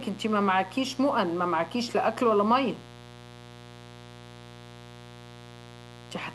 انت ما معكيش مؤن ما معكيش لا اكل ولا ميه انت